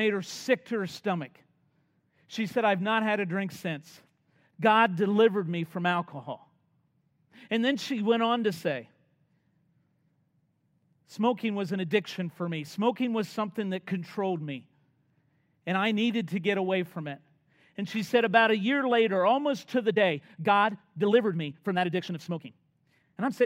made her sick to her stomach. She said, I've not had a drink since. God delivered me from alcohol. And then she went on to say, Smoking was an addiction for me. Smoking was something that controlled me, and I needed to get away from it. And she said, About a year later, almost to the day, God delivered me from that addiction of smoking. And I'm sitting